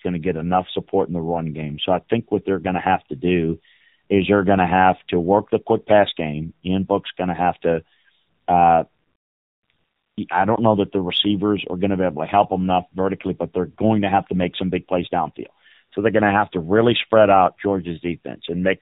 going to get enough support in the run game. So I think what they're going to have to do is they're going to have to work the quick pass game. Ian Book's going to have to. Uh, I don't know that the receivers are going to be able to help them enough vertically, but they're going to have to make some big plays downfield. So they're going to have to really spread out Georgia's defense and make